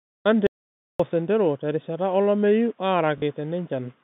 lenante osentero terishata olameyu araki tenenchan